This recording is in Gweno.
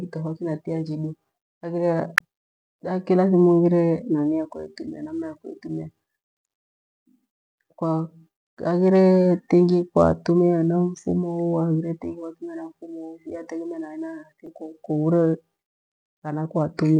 tofauti na tiya njindu kila thimu iwe namna yakwe ye tumia haghire tingi kwa tumia hena mfumo, tingi hena mfumo wu yategemea na aina ya thimu kuure kana kwatumia,